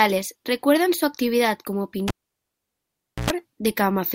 recuerdan su actividad como pintor de camafeos.